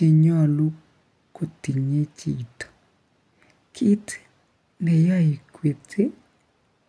chenyolu kotinye chito, kiit neyoe equity